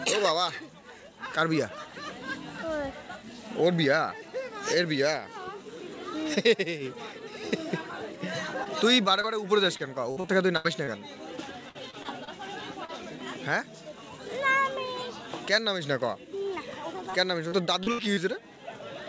ও বাবা কার বিয়া ওর বিয়া এর বিয়া তুই বারে বারে উপরে যাস কেন উপর থেকে তুই নামিস না কেন হ্যাঁ কেন নামিস না ক কেন নামিস তোর দাঁতগুলো কি হয়েছে রে